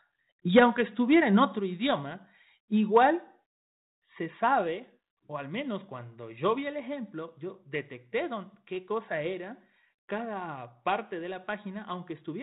Y aunque estuviera en otro idioma, igual se sabe, o al menos cuando yo vi el ejemplo, yo detecté don, qué cosa era cada parte de la página, aunque estuviera